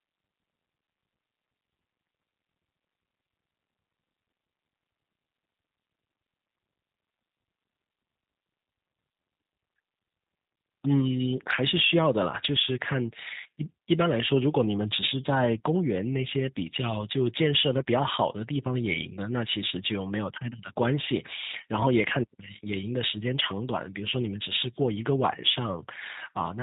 嗯，还是需要的啦，就是看一一般来说，如果你们只是在公园那些比较就建设的比较好的地方野营呢，那其实就没有太大的关系。然后也看你们野营的时间长短，比如说你们只是过一个晚上啊，那